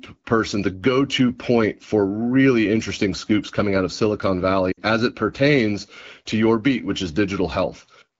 person, the go-to point for really interesting scoops coming out of Silicon Valley as it pertains to your beat, which is digital health.